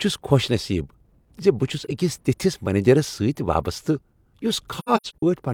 چھس خوش نصیب ز بہٕ چھس أکس تتِھس منیجرس سۭتۍ وابستہٕ یس خاص پٲٹھۍ